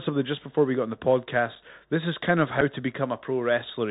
something just before we got on the podcast. This is kind of how to become a pro wrestler,